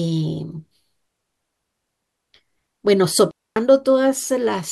Eh, Bueno, sopesando todas las